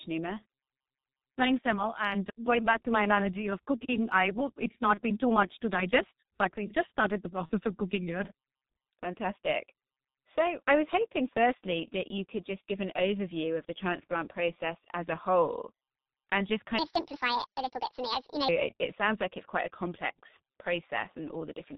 Kushnuma. Thanks, Emma. And going back to my analogy of cooking, I hope it's not been too much to digest, but we've just started the process of cooking here. Fantastic. So, I was hoping firstly that you could just give an overview of the transplant process as a whole and just kind of simplify it a little bit for me. I've, you know, it, it, sounds like it's quite a complex process and all the different